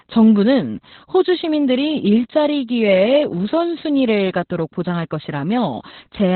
정부는 호주 시민들이 일자리 기회에 우선순위를 갖도록 보장할 것이라며